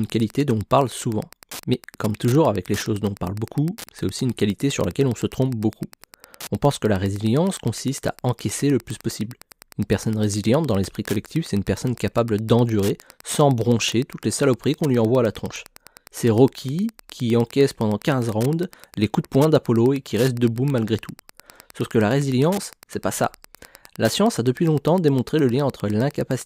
une qualité dont on parle souvent. Mais comme toujours avec les choses dont on parle beaucoup, c'est aussi une qualité sur laquelle on se trompe beaucoup. On pense que la résilience consiste à encaisser le plus possible. Une personne résiliente dans l'esprit collectif, c'est une personne capable d'endurer, sans broncher, toutes les saloperies qu'on lui envoie à la tronche. C'est Rocky qui encaisse pendant 15 rounds les coups de poing d'Apollo et qui reste debout malgré tout. Sauf que la résilience, c'est pas ça. La science a depuis longtemps démontré le lien entre l'incapacité